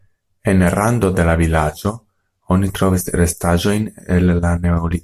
En rando de la vilaĝo oni trovis restaĵojn el la